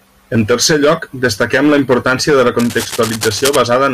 En tercer lloc, destaquem la importància de la contextualització basada en